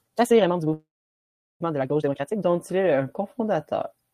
Kassir est membre du Mouvement de la gauche démocratique dont il est un cofondateur.